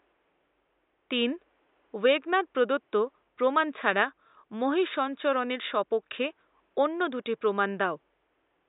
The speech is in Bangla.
তিন. ওয়েগনার প্রদত্ত প্রমাণ ছাড়া মহীসঞরণের সপক্ষে অন্য দুটি প্রমাণ দাও।